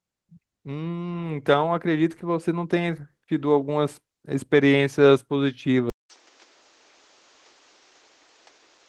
Hum, então acredito que você não tenha tido algumas experiências positivas.